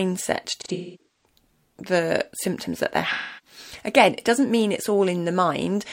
mindset to the symptoms that they're having. Again, it doesn't mean it's all in the mind,